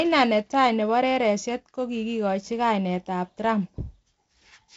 Aina ne tai ne bo reresiet kikochi kainetab Trump.